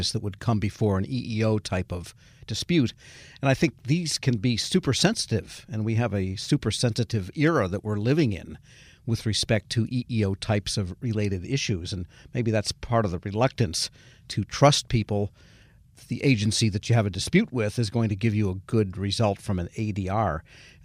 that would come before an EEO type of dispute. And I think these can be super sensitive, and we have a super sensitive era that we're living in with respect to EEO types of related issues. And maybe that's part of the reluctance to trust people. The agency that you have a dispute with is going to give you a good result from an ADR.